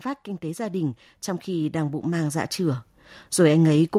vác kinh tế gia đình trong khi đang bụng mang dạ chửa. Rồi anh ấy cũng